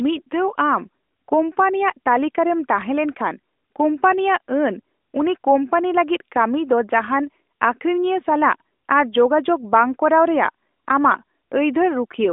ᱢᱤᱫ ᱫᱷᱟᱣ ᱟᱢ ᱠᱳᱢᱯᱟᱱᱤᱭᱟᱜ ᱛᱟᱹᱞᱤᱠᱟᱨᱮᱢ ᱛᱟᱦᱮᱸ ᱞᱮᱱᱠᱷᱟᱱ, ᱠᱚᱢᱯᱟᱱᱤᱭᱟᱜ ᱟᱹᱱ ᱩᱱᱤ ᱠᱳᱢᱯᱟᱱᱤ ᱞᱟᱹᱜᱤᱫ ᱠᱟᱹᱢᱤᱭ ᱫᱚ ᱡᱟᱦᱟᱱ ᱟᱹᱠᱷᱨᱤᱧᱤᱭᱟᱹ ᱥᱟᱞᱟᱜ ᱟᱨ ᱡᱚᱜᱟᱡᱳᱜ ᱵᱟᱝ ᱠᱚᱨᱟᱣ ᱨᱮᱭᱟᱜ ᱟᱢᱟᱜ ᱟᱹᱭᱫᱷᱟᱹᱨ ᱨᱩᱠᱷᱤᱭᱟᱹᱣ